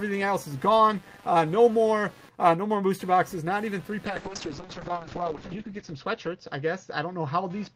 Everything else is gone. Uh, no more. Uh, no more booster boxes, not even three pack blisters. Those are gone as well, which you could get some sweatshirts, I guess. I don't know how these